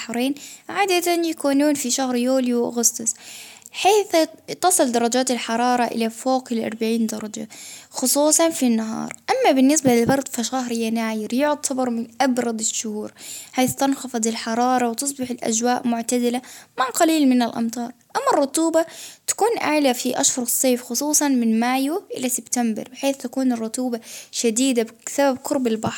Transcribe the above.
البحرين عادة يكونون في شهر يوليو، حيث تصل درجات الحرارة إلى فوق الأربعين درجة خصوصا في النهار، أما بالنسبة للبرد في شهر يناير يعتبر من أبرد الشهور، حيث تنخفض الحرارة وتصبح الأجواء معتدلة، مع قليل من الأمطار أما الرطوبة تكون أعلى في آخر الصيف خصوصا من مايو إلى سبتمبر بحيث تكون الرطوبة شديدة بسبب قرب البحر.